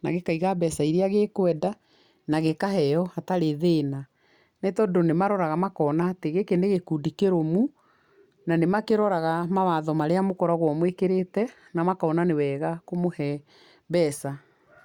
nagĩkauga mbeca iria gĩkwenda na gĩkaheo hatarĩ thĩna. Nĩ tondũ nĩ maroraga makona atĩ gĩkĩ nĩ gĩkundi kĩrũmu na nĩ makĩroraga mawatho marĩa mũkoragwo mwĩkĩrĩte na makona nĩ weega kũmũhe mbeca.